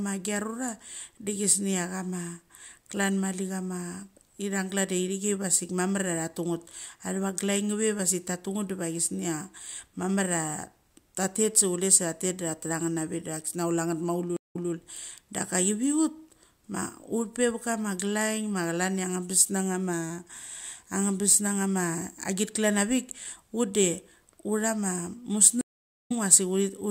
agia rura de chisnia kama klan mali kama ithang klan chia lthik cha vasik mamar chia tha tu, ngat. Athava glain nge ve vasik tatu ngat diva chisnia mamar chia cha tet se kule sa cha tet da cha tha cha ngat nave de chisnia kule ngat maulul. Daka chiviut ma upte vet kama glain ma klan chia angebas naga ma, angbas naga ma, anbas naga ma agit klan avit, ut de utha ma musnang was sik